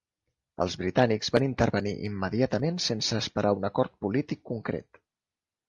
Els britànics van intervenir immediatament sense esperar un acord polític concret.